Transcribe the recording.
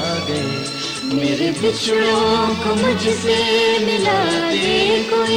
गए मेरे बिछड़ों को मुझसे मिला दे कोई